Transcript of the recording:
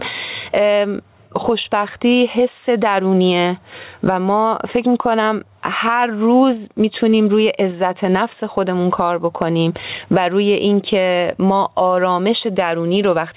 خوشبختی حس درونیه و ما فکر میکنم هر روز میتونیم روی عزت نفس خودمون کار بکنیم و روی اینکه ما آرامش درونی رو وقتی